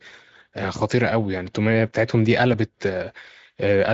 آه، خطيرة قوي يعني التومية بتاعتهم دي قلبت آه، آه،